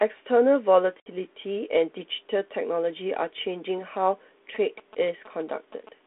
external volatility and digital technology are changing how trade is conducted